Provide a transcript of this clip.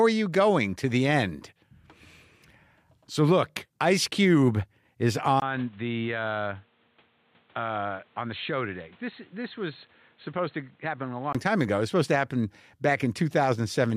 are you going to the end? So look, Ice Cube is on the. Uh, uh, on the show today. This this was supposed to happen a long time ago. It was supposed to happen back in 2017,